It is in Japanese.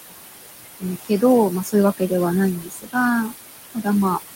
けど、まあ、そういうわけではないんですが、ただま